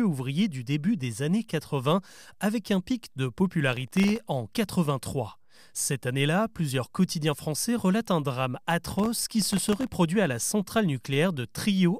ouvrier du début des années 80 avec un pic de popularité en 83. Cette année-là, plusieurs quotidiens français relatent un drame atroce qui se serait produit à la centrale nucléaire de Trio